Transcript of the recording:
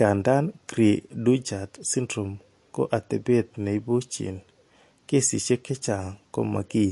Ng'andan cri du chat syndrome ko atepet ne ipu gene, kesiisiek chechang' ko makiinti.